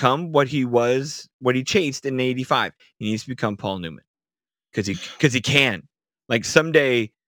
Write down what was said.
become what he was, what he chased in 85. He needs to become Paul Newman. Cause he cause he can. Like someday